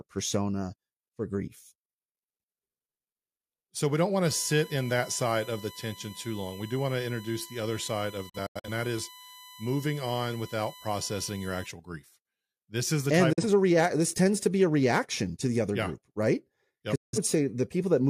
persona for grief. So we don't want to sit in that side of the tension too long. We do want to introduce the other side of that, and that is moving on without processing your actual grief. This is the and of- is a react. This tends to be a reaction to the other yeah. group, right? Because would say the people that